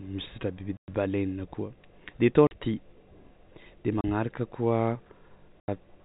misy balleine koa, de torty, de magnaraka koa